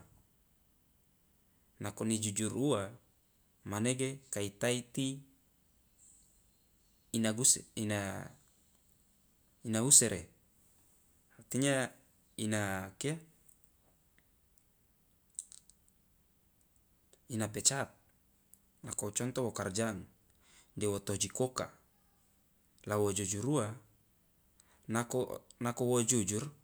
nako ni jujur ua manege kai taiti ina guse ina ina usere artinya ina kia ina pecat, nako contoh wo karjanu de wo toji koka la wo jujur ua la wo jujur ua nako nako wo jujur